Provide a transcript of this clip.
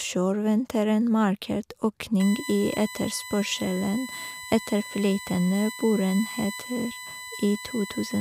Offshore venter en markert økning i etterspørselen etter flytende boreenheter i 2001.